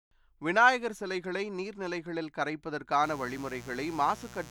விநாயகர் சிலைகளை நீர்நிலைகளில் கரைப்பதற்கான வழிமுறைகளை மாசு